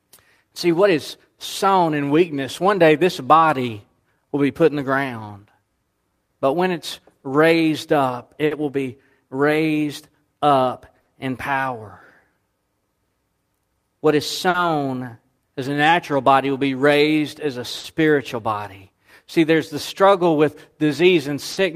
See, what is sown in weakness, one day this body will be put in the ground. But when it's raised up. It will be raised up in power. What is sown as a natural body will be raised as a spiritual body. See, there's the struggle with disease and sickness,